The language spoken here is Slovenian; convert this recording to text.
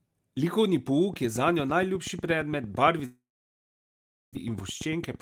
Likovni pouk je zanjo najljubši predmet, barvice, in voščenke pa najljubši